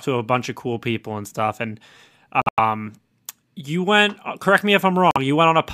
to a bunch of cool people and stuff, and um, you went. Correct me if I'm wrong. You went on a